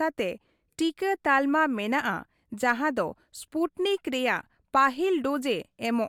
ᱛᱮ ᱴᱤᱠᱟᱹ ᱛᱟᱞᱢᱟ ᱢᱮᱱᱟᱜᱼᱟ ᱡᱟᱦᱟᱸ ᱫᱚ ᱥᱯᱩᱴᱱᱤᱠ ᱨᱮᱭᱟᱜ ᱯᱟᱹᱦᱤᱞ ᱰᱳᱡᱼᱮ ᱮᱢᱚᱜᱼᱟ